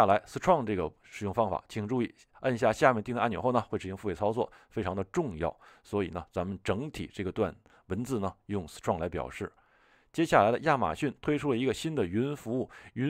来，strong 这个使用方法，请注意，按下下面定的按钮后呢，会执行复位操作，非常的重要。所以呢，咱们整体这个段文字呢，用 strong 来表示。接下来的亚马逊推出了一个新的云服务，云